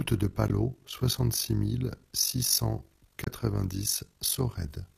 de Palau, soixante-six mille six cent quatre-vingt-dix Sorède